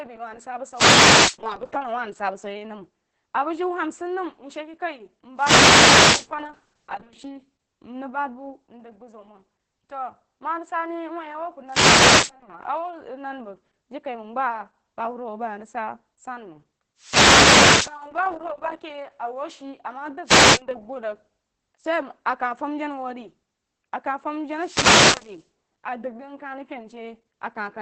bai ku rig sa bu shu wah bəg taw a wah rig sa bushu ye nəm a bəg jiu hamsin nəm nshe ke kai nban bu jiu pana a zau shii mrīg ban bu mdəg bu zeun məng to ma a rig sa ne woh awou su nan jana nsani ma awou rig nan bəg jirikaiməg ba bawuruwu ba hahi rig sa san məng a ka wou ba wuruwu ba ke awou ashe ama dəg mdəg bu rig sah a, kah fam jana wou re aka fam jana a she dnu wou re a dəg rig mka rig apen she